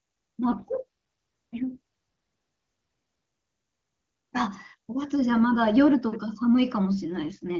夏あ、5月じゃまだ夜とか寒いかもしれないですね。